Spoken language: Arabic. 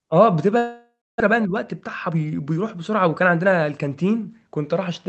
اه بتبقى بقى إن الوقت بتاعها بي... بيروح بسرعة وكان عندنا الكانتين كنت راح أشتري